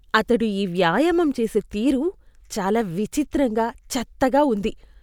అతడు ఈ వ్యాయామం చేసే తీరు చాలా విచిత్రంగా, చెత్తగా ఉంది,